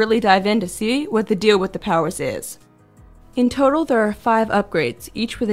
really dive in to see what the deal with the powers is. In total, there are five upgrades, each with a